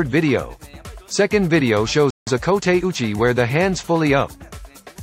video. Second video shows a kote uchi where the hands fully up.